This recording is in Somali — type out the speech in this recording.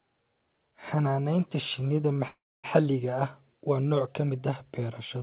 Xanaanaynta shinnida maxalliga ah waa nooc ka mid ah beerashada